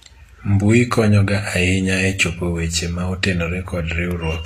mbui konyo ga ahinya e chopo weche ma otenore kod riwruok